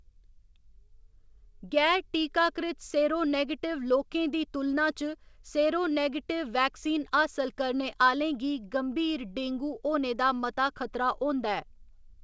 गैर टीकाकृत सेरोनगेटिव लोकें दी तुलना च सेरोनिगेटिव वैक्सीन हासल करने आह्‌लें गी गंभीर डेंगू होने दा मता खतरा होंदा ऐ।